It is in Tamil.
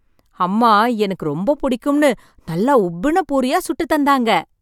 அம்மா எனக்கு ரொம்ப புடிக்கும்னு நல்லா உப்பின பூரியா சுட்டு தந்தாங்க.